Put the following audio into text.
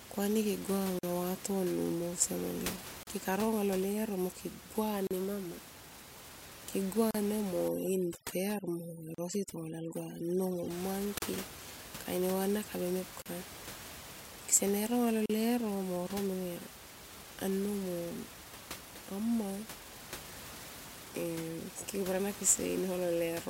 Ko ani kegua anga vatono mo siama lero. Keka ro nga lo lero. Ke gua ne ma ma mo in per mo e rosi tonga lalgua a nnou ma mma ngke kain neva ana kabe mepka. Kesene ro nga lo lero mo ro mene a nnou mo amma em ke barana kese inho lo lero